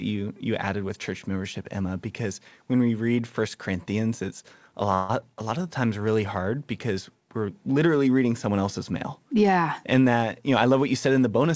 you you added with church membership, Emma, because when we read First Corinthians, it's a lot a lot of times really hard because we're literally reading someone else's mail. Yeah. And that, you know, I love what you said in the bonus